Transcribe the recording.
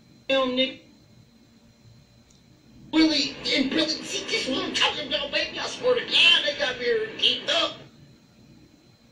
film nigga. Really, and really, see, this is what I'm talking about, baby. I swear to God,